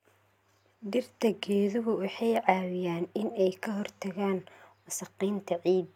Dhirta geeduhu waxay caawiyaan in ay ka hortagaan wasakheynta ciidda.